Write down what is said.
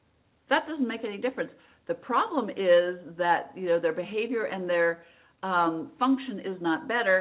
That doesn't make any difference. The problem is that you know their behavior and their um, function is not better,